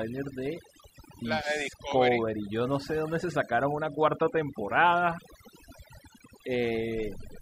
tráiler de Discovery. y Yo no sé de dónde se sacaron una cuarta temporada. Eh,